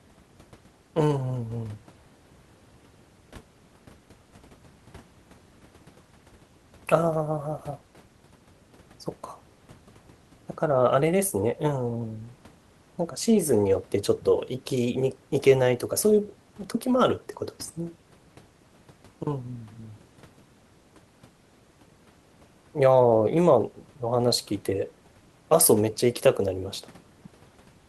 うんうんうん。ああ、そっか。だから、あれですね。うん。なんかシーズンによってちょっと行きに行けないとか、そういう時もあるってことですね。うんうんうん。いやー、今の話聞いて、阿蘇めっちゃ行きたくなりました。